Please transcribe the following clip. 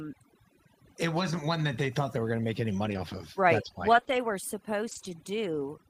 it wasn't one that they thought they were going to make any money off of. Right. What they were supposed to do